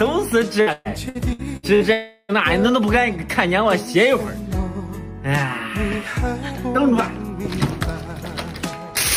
都是这嘞？吃这那，你都不敢看见我歇一会儿。哎，等着吧。